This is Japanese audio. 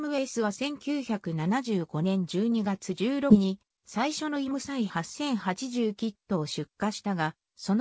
IMS は1975年12月16に最初のイムサイ8080キットを出荷したが、そ